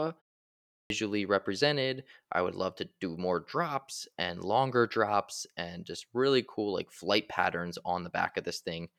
visually represented. I would love to do more drops and longer drops and just really cool like flight patterns on the back of this thing